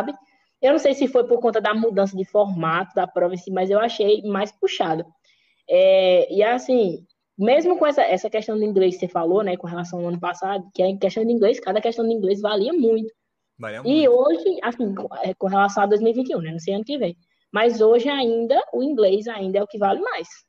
Eu não sei se foi por conta da mudança de formato da prova em si, mas eu achei mais puxada. É, e assim, mesmo com essa, essa questão do inglês que você falou, né, com relação ao ano passado, que a é questão de inglês, cada questão de inglês valia muito. e muito. hoje, assim, com é, relação a 2021, né, não sei ano que vem. Mas hoje ainda o inglês ainda é o que vale mais,